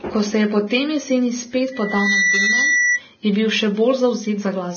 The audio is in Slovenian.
Ko se je potem jeseni spet podal na Dunaj, je bil še bolj zavzet za